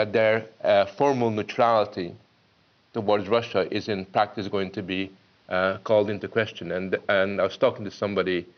their uh, formal neutrality towards Russia is in practice going to be uh, called into question. And, and I was talking to somebody